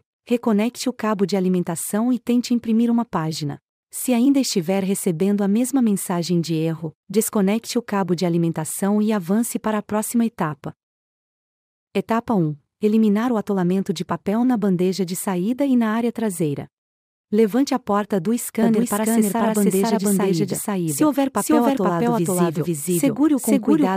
reconecte o cabo de alimentação e tente imprimir uma página. Se ainda estiver recebendo a mesma mensagem de erro, desconecte o cabo de alimentação e avance para a próxima etapa. Etapa 1. Eliminar o atolamento de papel na bandeja de saída e na área traseira. Levante a porta do scanner para acessar a bandeja de saída. Se houver papel atolado visível, segure-o com cuidado